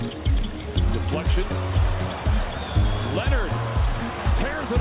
Deflection. Leonard tears it